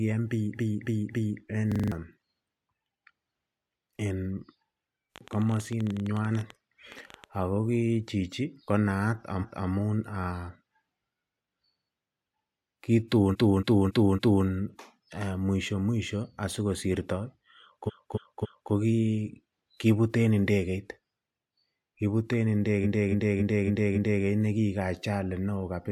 parliament en olimboo en komosinywaanet ago kii chichi konaat amuun um aaah um kituun mwisho mwisho asigosirto kogibuut en ndegeeit kibuut en ndegeit negieek ajali neoo kabisa